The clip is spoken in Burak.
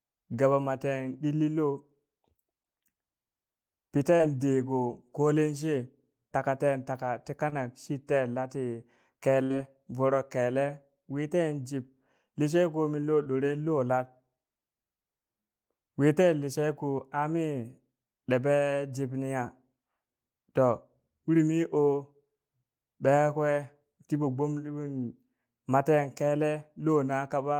gaba maten ɗillilo piten de ko kole she taka ten taka ti kanak shiten lati kele voro kele wi ten jib lishe ko minlo ɗore lolat wi ten lishe ko a mi ɗeɓe jibni ya? to uri mi o ɓehakwe tiɓo gbomm mat ten kele lona kaɓa